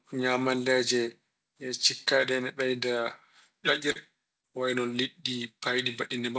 ñaamaleeje cikkaaɗe ine ɓeyda ƴoƴre wayno liɗɗi mawɗi, mbaɗɗi nebam,